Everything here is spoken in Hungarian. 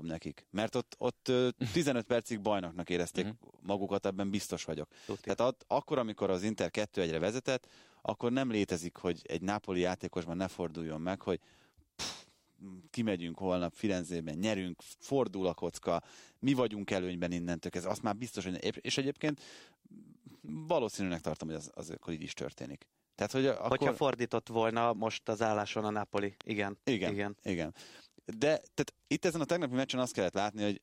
nekik. Mert ott, ott 15 percig bajnoknak érezték mhm. magukat, ebben biztos vagyok. Tudj. Tehát ott, akkor, amikor az Inter 2-1-re vezetett, akkor nem létezik, hogy egy nápoli játékosban ne forduljon meg, hogy kimegyünk holnap Firenzében, nyerünk, fordul a kocka, mi vagyunk előnyben innentől ez azt már biztos, hogy... És egyébként valószínűnek tartom, hogy az, az akkor így is történik. Tehát, hogy akkor... Hogyha fordított volna most az álláson a Napoli, igen. Igen, igen. igen. De tehát itt ezen a tegnapi meccsen azt kellett látni, hogy